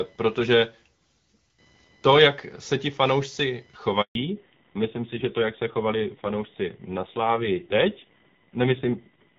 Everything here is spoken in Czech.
protože to, jak se ti fanoušci chovají, myslím si, že to, jak se chovali fanoušci na Slávii teď, nemyslím